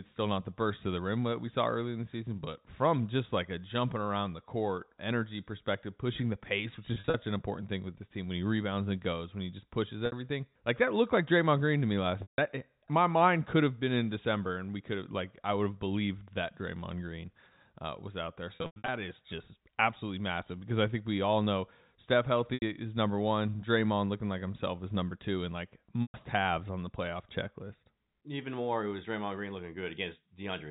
it's still not the burst to the rim that we saw early in the season, but from just like a jumping around the court energy perspective, pushing the pace, which is such an important thing with this team when he rebounds and goes when he just pushes everything like that looked like Draymond Green to me last That my mind could have been in December and we could have like I would have believed that Draymond Green uh, was out there. So that is just absolutely massive because I think we all know Steph healthy is number one, Draymond looking like himself is number two, and like must haves on the playoff checklist. Even more, it was Draymond Green looking good against DeAndre